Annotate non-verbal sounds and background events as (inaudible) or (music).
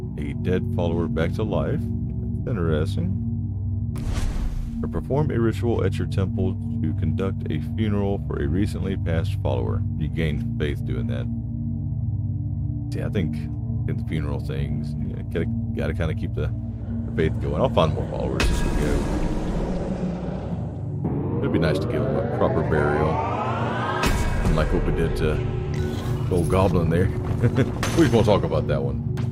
a dead follower back to life. That's interesting or perform a ritual at your temple to conduct a funeral for a recently passed follower. You gain faith doing that. See, I think in the funeral things, you know, gotta, gotta kind of keep the, the, faith going. I'll find more followers as we go. It'd be nice to give them a proper burial, unlike what we did to old Goblin there. (laughs) we just won't talk about that one.